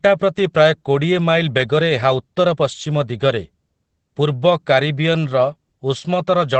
ପ୍ରତି ପ୍ରାୟ କୋଡ଼ିଏ ମାଇଲ୍ ବେଗରେ ଏହା ଉତ୍ତରପଶ୍ଚିମ ଦିଗରେ, ପୂର୍ବ କାରିବିଅନ୍‌ର ଉଷ୍ମତର